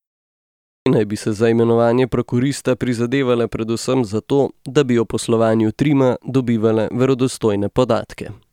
naj bi si za imenovanje prokurista prizadevale predvsem zato, da bi o poslovanju Trima dobivale verodostojne podatke.